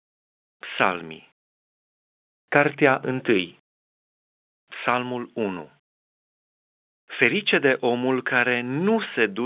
Psalmii Cartea 1 Psalmul 1 Ferice de omul care nu se duce